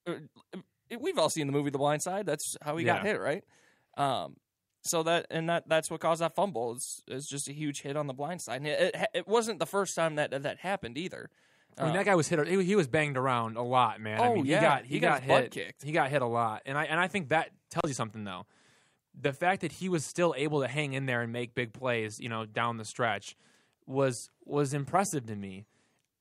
Er, we've all seen the movie The Blind Side. That's how he yeah. got hit, right? Um, so that and that that's what caused that fumble. It's, it's just a huge hit on the blind side. And it, it, it wasn't the first time that that happened either. I mean, um, that guy was hit. He, he was banged around a lot, man. Oh I mean, yeah, he got, he, he got, got hit. Kicked. He got hit a lot, and I and I think that tells you something though. The fact that he was still able to hang in there and make big plays, you know, down the stretch, was was impressive to me.